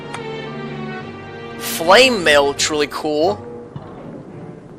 Flame mail looks really cool.